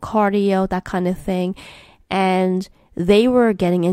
cardio, that kind of thing. And they were getting into